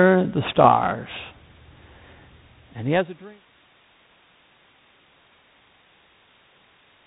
the stars. And he has a dream. Dreams are big in the Bible. He has